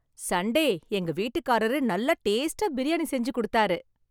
Sunday எங்க வீட்டுக்காரு நல்லா டேஸ்டா பிரியாணி செஞ்சு கொடுத்தாரு.